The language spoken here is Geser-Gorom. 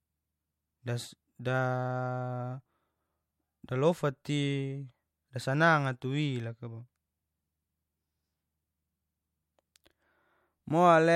da lofat'i dasanang'a tua'i laka mo. Mole